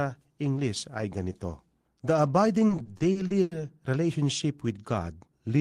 English ay ganito. The abiding daily relationship with God